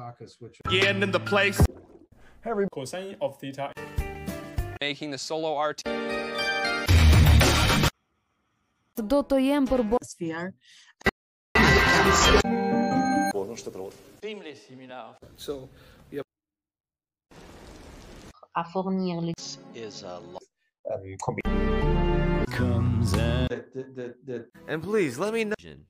Rotococcus, which. Yeah, and in the place. Every cosine of theta. Making the solo art. So, yep. A les Is a lot. Comes and, and please let me know